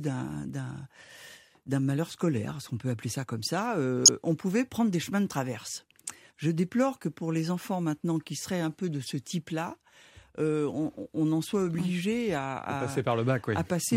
d'un malheur scolaire si on peut appeler ça comme ça euh, on pouvait prendre des chemins de traverse je déplore que pour les enfants maintenant qui seraient un peu de ce type là euh, on, en soit obligé à, passer par le bac. À passer